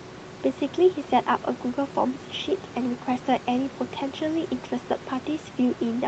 basically he set up A Google forms sheet and requested any potentially interested parties fill in their